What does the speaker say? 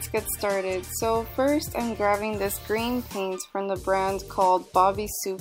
get started. So first I'm grabbing this green paint from the brand called Bobisuka